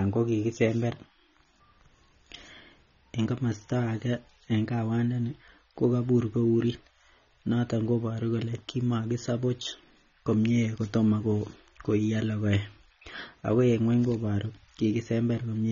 ko kikisember en komosta age en kawandani kokobur ko urit noton koboru kole kimokisabuch komie kotomo ko iyo logoek ako en ng'weny koboru kikisember komie